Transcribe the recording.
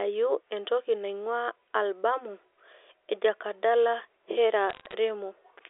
entoki naing'uaa albumu ee jakadala hera remo